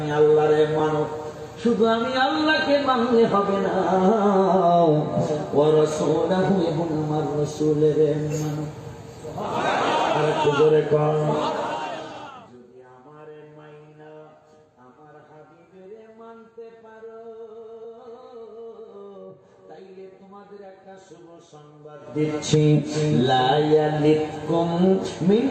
আমি রে মানব শুধু আমি আল্লাহকে মানলে হবে না ও রসোলাহু আমার রসুলের মানব আর জোরে যদি আমার মাইনা আমার হাবিবেরে মানতে পারো তাইলে তোমাদের একটা শুভ সংবাদ দিচ্ছি লায়ালিকুম